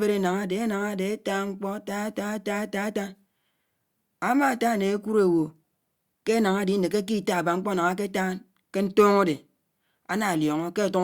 ábéd énáñ ádé énáñ ádé áfá mkpó átá, átá, átá, átá, átá, ámátá nẽ ékùd éwò ké énáñ ádé ínékéké itá ábá mkpò náñà ákétá ké ntùñó ádé, ánálióñó kétùñó